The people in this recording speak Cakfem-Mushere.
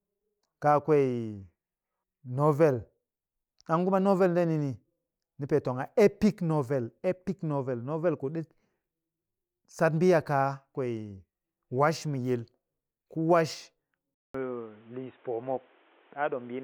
Kaa kwee novel. Ɗang kuma novel ni ni nipee tong a epic novel, epic novel, novel ku ɗi sat mbii a kaa kwee wash mu yil ku wash mu liis poo mop. Ɗaa ɗom mbii